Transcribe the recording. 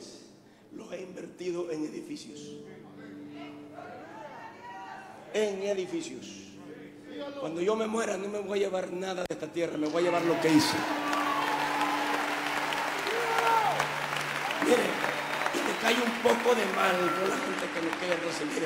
los he invertido en edificios. En edificios. Cuando yo me muera no me voy a llevar nada de esta tierra, me voy a llevar lo que hice. poco de mal con la gente que no quiere recibir